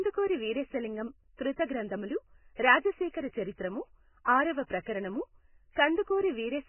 కందుకూరి వీరేశలింగం కృత గ్రంథములు రాజశేఖర చరిత్రము ఆరవ ప్రకరణము కందుకూరి